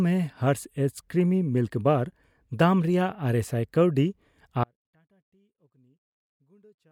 ᱢᱮ Hershey's creamy milk bar ᱫᱟᱢ ᱨᱮᱭᱟᱜᱟᱨᱮᱥᱟᱭ ᱠᱟᱹᱣᱰᱤ